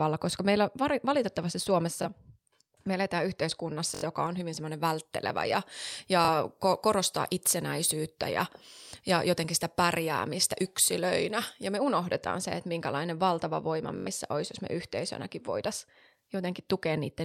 tavalla, koska meillä valitettavasti Suomessa – me eletään yhteiskunnassa, joka on hyvin semmoinen välttelevä ja, ja ko- korostaa itsenäisyyttä ja, ja jotenkin sitä pärjäämistä yksilöinä. Ja me unohdetaan se, että minkälainen valtava voima meissä olisi, jos me yhteisönäkin voitaisiin jotenkin tukea niiden